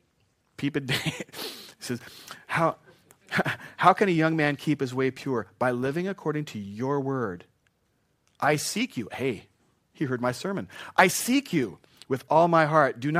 Peeping Dan. he says, how, how can a young man keep his way pure? By living according to your word. I seek you. Hey, he heard my sermon. I seek you with all my heart. Do